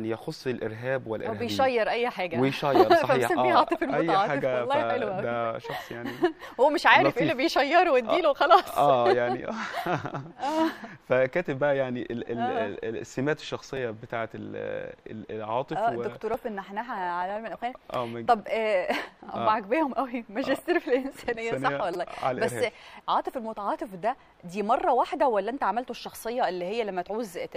يخص الارهاب والارهاب وبيشير اي حاجه ويشير صحيح اه عاطف اي حاجه والله حلوة. ده شخص يعني هو مش عارف ايه اللي بيشيره واديله آه، خلاص اه يعني فكاتب بقى يعني ال ال آه. ال السمات الشخصيه بتاعه العاطف اه و... دكتوراه في النحنحه على علم الاقوال اه طب آه عجباهم قوي ماجستير في الانسانيه صح ولا لا بس عاطف التعاطف المتعاطف ده دي مره واحده ولا انت عملته الشخصيه اللي هي لما تعوز